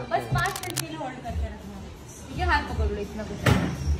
बस मिनट के लिए होल्ड करके रखना लो इतना कुछ